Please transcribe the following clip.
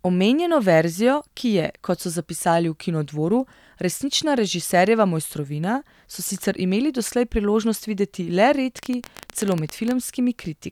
Omenjeno verzijo, ki je, kot so zapisali v Kinodvoru, resnična režiserjeva mojstrovina, so sicer imeli doslej priložnost videti le redki, celo med filmskimi kritiki.